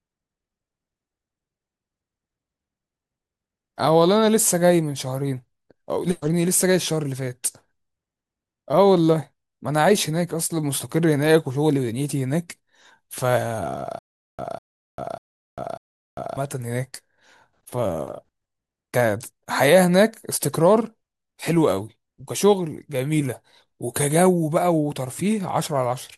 اه والله انا لسه جاي من شهرين او لسه شهرين إيه، لسه جاي الشهر اللي فات اه والله ما انا عايش هناك اصلا مستقر هناك وشغلي ودنيتي هناك فلا عامه هناك فكانت حياه هناك استقرار حلو قوي وكشغل جميله وكجو بقى وترفيه عشرة على عشرة